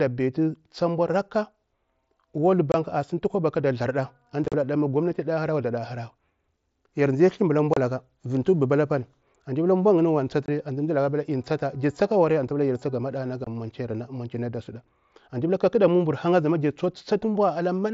betu tsa bau rakka world bank a sinti kwaba kada tharɗa antu da pila mu gomnati a harawa daɗa harawa yar zai a thiɓula bubal laka apani ɓau yinni wan tsatiri antu mdala pila in tsata jirga wari antu tsa pila yar ga moncin na ga maɗana amma gaza jir jirhang amma jira tsuktu tsatu ɓau aka mada